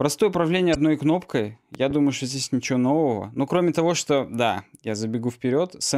Простое управление одной кнопкой, я думаю, что здесь ничего нового. Но кроме того, что, да, я забегу вперед,